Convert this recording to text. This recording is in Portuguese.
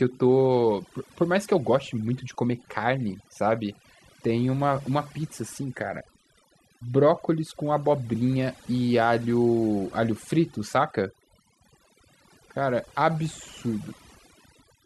eu tô. Por, por mais que eu goste muito de comer carne, sabe? Tem uma, uma pizza assim, cara. Brócolis com abobrinha e alho, alho frito, saca? Cara, absurdo.